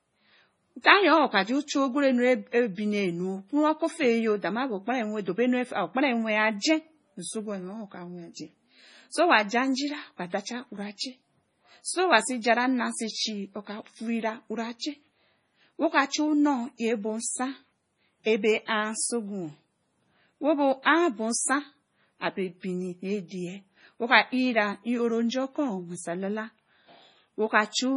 tayo oka ju oka chu kereker noon re kpere woso. so wa ja jira oka dacha wu ra ajen, so wa ja Nna oka fuii ra ú ra ajen, weh ka chu nõõr re an sogun wo, wabe an bõõ. Nsa, abere bini re de ye noi ka é ra é õ. Nja kõõn wo so alala, woka chu